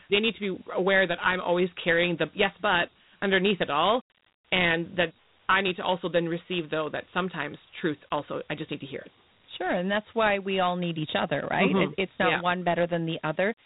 they need to be aware that I'm always carrying the yes, but underneath it all. And that I need to also then receive, though, that sometimes truth also, I just need to hear it. Sure. And that's why we all need each other, right? Mm-hmm. It, it's not yeah. one better than the other.